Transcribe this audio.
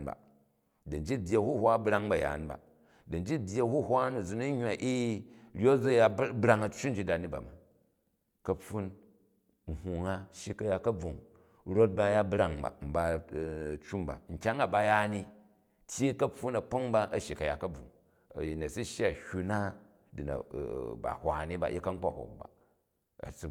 ba da njit u byyi a̱huhwa brang ba̱yaan ba, da̱ njit u byyi a̱huhwa nu zi in u hywa ee. Nyok zi brang a̱ccu njit a ni ba. Ka̱pfun ndung a shyi ka̱yat ka̱bvung, rot ba ya brang ba, mba aceu mba, nkyang a ba ya in tyyi ka̱ptun a̱kpok mba, a̱ shyi kayat kabvung, a̱yin a̱ si shya hywu ni ba, yi ka̱ kpo hok, ba si